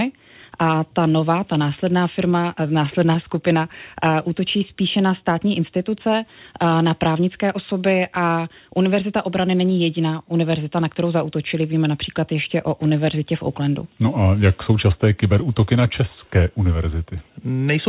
a ta nová, ta následná firma, následná skupina útočí spíše na státní instituce, na právnické osoby a Univerzita obrany není jediná univerzita, na kterou zautočili. Víme například ještě o univerzitě v Oaklandu. No a jak jsou časté kyberútoky na české univerzity? nejsou